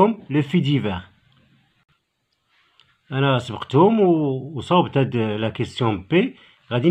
les filles d'hiver. On a surtout, on sort peut-être de la question P. On a dit